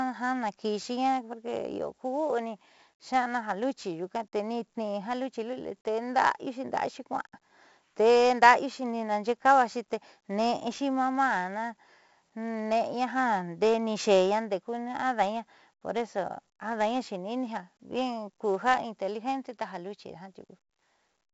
naakiixiña porque io kuu'uni xa'ana ja luchi hyuuka te ni tniin ja luchi luliu teenda'ayuxi teenda'ayuxi kua'a teenda'ayuxi nixaadooko'avaxi te ne'exi mamá'ana ne'eña poreso adaaña xeeni'ini ja bien ku inteligente kuja luchi jiaa tiuku.